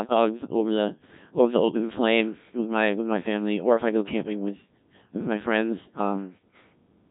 dogs over the over the open flame with my with my family, or if I go camping with with my friends. Um,